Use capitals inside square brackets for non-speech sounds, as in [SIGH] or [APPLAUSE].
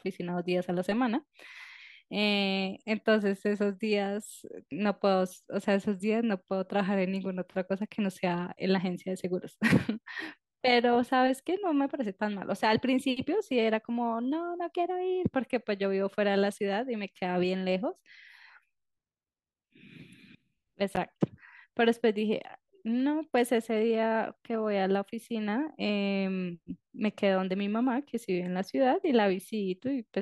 oficina dos días a la semana. Eh, entonces esos días no puedo, s- o sea, esos días no puedo trabajar en ninguna otra cosa que no sea en la agencia de seguros. [LAUGHS] Pero, ¿sabes que No me parece tan mal. O sea, al principio sí era como, no, no quiero ir, porque pues yo vivo fuera de la ciudad y me queda bien lejos. Exacto. Pero después dije, "Ah, no, pues ese día que voy a la oficina, em, me quedo donde mi mamá, que sí vive en la ciudad, y la visito y